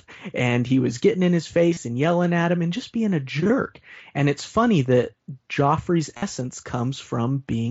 and he was getting in his face and yelling at him and just being a jerk. And it's funny that Joffrey's essence comes from being